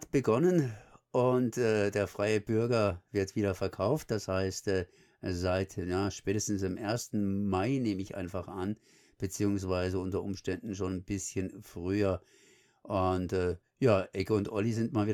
begonnen und äh, der freie Bürger wird wieder verkauft. Das heißt, äh, seit ja, spätestens im 1. Mai nehme ich einfach an, beziehungsweise unter Umständen schon ein bisschen früher. Und äh, ja, Ecke und Olli sind mal